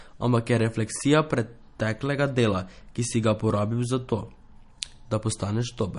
ampak je refleksija preteklega dela, ki si ga porabil za to, da postaneš dober.